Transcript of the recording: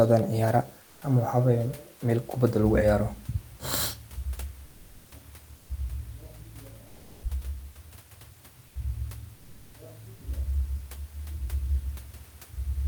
socdah ceeyara amah waxay meel kubat lagu ceeyaroh .